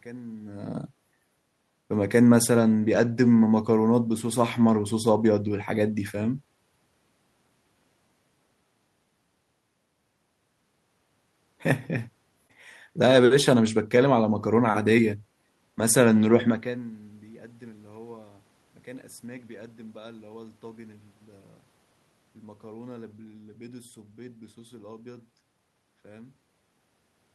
مكان في مكان مثلا بيقدم مكرونات بصوص احمر وصوص ابيض والحاجات دي فاهم لا يا باشا انا مش بتكلم على مكرونة عادية مثلا نروح مكان بيقدم اللي هو مكان اسماك بيقدم بقى اللي هو الطاجن ال- المكرونة اللي بال- بيض السبيط بصوص الابيض فاهم